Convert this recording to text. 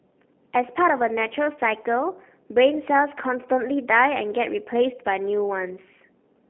as part of a natural cycle brain cells constantly die and get replaced by new ones